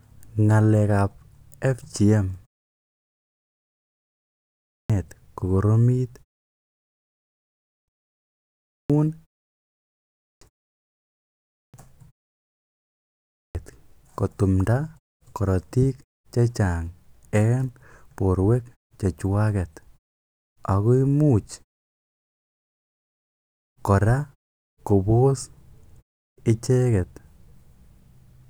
Ng'alek ap FGM kokoromit ngamun kotumda korotik che chang eng borwek chechwaket ako imuch kora kopos ichek